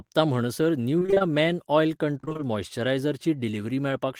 सोंपता म्हणसर Nivea men oil control moisturiser ची डिलिवरी मेळपाक